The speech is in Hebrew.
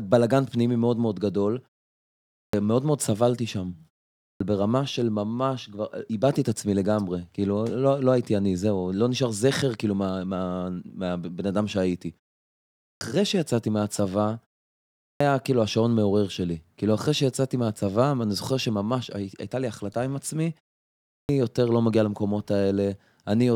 בלגן פנימי מאוד מאוד גדול, ומאוד מאוד סבלתי שם. ברמה של ממש, כבר איבדתי את עצמי לגמרי. כאילו, לא, לא הייתי אני, זהו. לא נשאר זכר, כאילו, מה, מה, מהבן אדם שהייתי. ואחרי שיצאתי מהצבא, היה כאילו השעון מעורר שלי. כאילו, אחרי שיצאתי מהצבא, אני זוכר שממש הי, הייתה לי החלטה עם עצמי, יותר לא מגיע למקומות האלה, אני